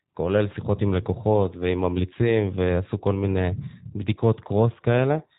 כולל שיחות עם לקוחות ועם ממליצים, ועשו כל מיני בדיקות קרוס כאלה,